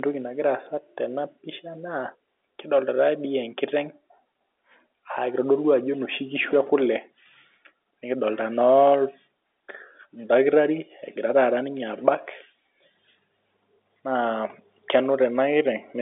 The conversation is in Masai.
entoki nagira aasa tena pisha naa kidolita taatoi enkiteng' aa kitodolu ajo inoshi kishu ekule nikidolita naa oldakitari eegira taata ninye abak naa kenuta ena kiteng'